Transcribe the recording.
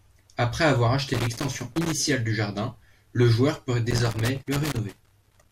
Après avoir acheté l'extension initiale du jardin, le joueur peut désormais le rénover.